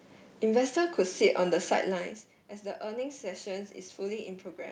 investor could sit on the sidelines as the earning sessions is fully in progress